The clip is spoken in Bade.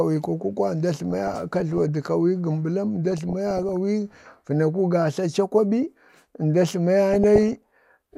kawi kaikukwa, nda jləmaya ni kajluwa də awikgəmblam, nda jləmayani awiik vənaku gatla kak cakwaɓi nda. jləmaya nai